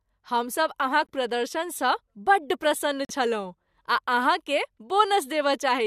हमसभ अहाँक प्रदर्शनसँ बड्ड प्रसन्न छलहुँ आ अहाँकेँ बोनस देबय चाहैत